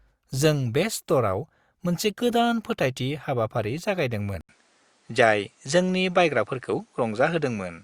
जों बे स्ट'रआव मोनसे गोदान फोथायथि हाबाफारि जागायदोंमोन, जाय जोंनि बायग्राफोरखौ रंजाहोदोंमोन।